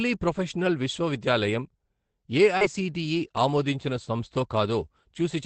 professional విశ్వవిద్యాలయం AICTE ఆమోదించిన సంస్థో కాదో చూసి